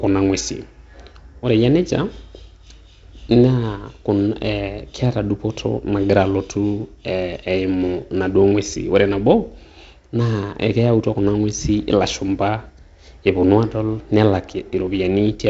okuna ng'uesin. Ore eyia nejia, naa kuna keeta dupoto nagira alotu eimu inaduo ng'uesin. Ore nabo, naa ekeyautua kuna ng'uesin ilashumpa eponu aadol nelak iropiyiani tiatua